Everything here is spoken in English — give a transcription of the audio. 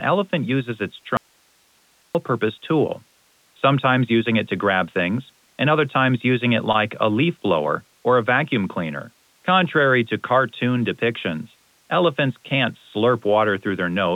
elephant uses its trunk all purpose tool, sometimes using it to grab things, and other times using it like a leaf blower or a vacuum cleaner. Contrary to cartoon depictions, Elephants can't slurp water through their nose